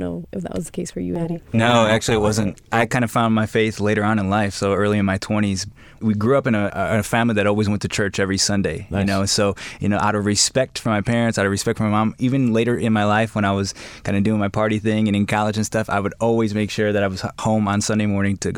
know if that was the case for you, Eddie. No, actually, it wasn't. I kind of found my faith later on in life. So early in my 20s, we grew up in a, a family that always went to church every Sunday. Nice. You know, so you know, out of respect for my parents, out of respect for my mom, even later in my life when I was kind of doing my party thing and in college and stuff, I would always make sure that I was home on Sunday morning to go